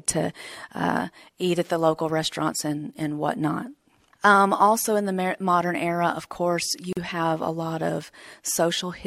to uh, eat at the local restaurants and, and whatnot. Um, also, in the modern era, of course, you have a lot of social